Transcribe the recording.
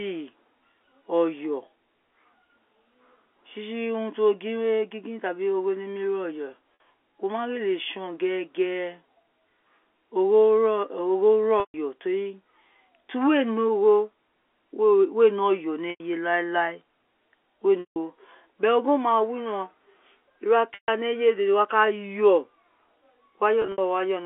rii oyo tsitsi urun ti wo gin we gin gin tabi ogho nemi rii oyo wo mageii tson gere gene ogho wo oyo teri ira tiuwo ee ni ogho bwe ee ne oya ne oyo ni eyewe we ogho be ogho ma wino ira ki ni eyewe dede wowa ka ye wa yo ni owowo wa ye ni